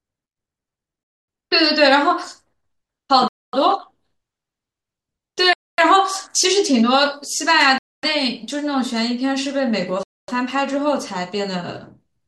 对对对，然后。好多。对，然后其实挺多西班牙电影，就是那种悬疑片，是被美国翻拍之后才变得